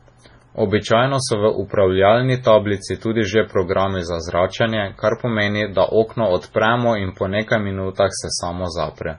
Običajno so v upravljalni tablici tudi že programi za zračenje, kar pomeni, da okno odpremo in po nekaj minutah se samo zapre.